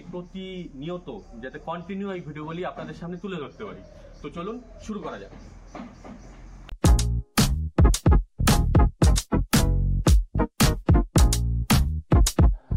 প্রতিনিয়ত যাতে কন্টিনিউ এই ভিডিওগুলি আপনাদের সামনে তুলে ধরতে পারি তো চলুন শুরু করা যাক